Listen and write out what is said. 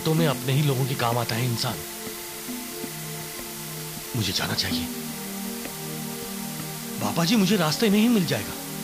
में अपने ही लोगों के काम आता है इंसान मुझे जाना चाहिए बाबा जी मुझे रास्ते में ही मिल जाएगा